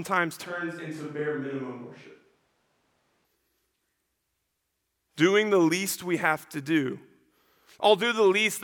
oftentimes turns into bare minimum worship. Doing the least we have to do. I'll do the least